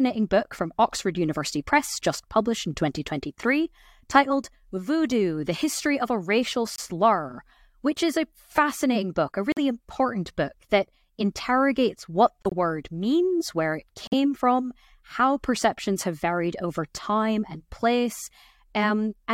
book from Oxford University Press, just published in 2023, titled Voodoo The History of a Racial Slur, which is a fascinating book, a really important book that interrogates what the word means, where it came from, how perceptions have varied over time and place Mm-hmm. um,